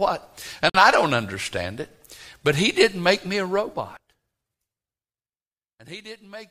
what? And I don't understand it, but He didn't make me a robot. And He didn't make